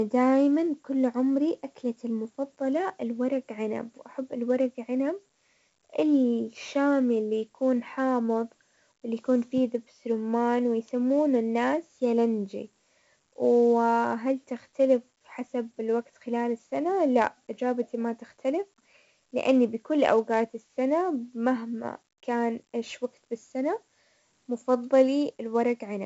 دايما كل عمري اكلتي المفضلة الورق عنب، واحب الورق عنب الشامي اللي يكون حامض، واللي يكون فيه دبس رمان ويسمونه الناس يالانجي، وهل تختلف حسب الوقت خلال السنة؟ لا اجابتي ما تختلف، لاني بكل اوقات السنة، مهما كان ايش وقت بالسنة مفضلي الورق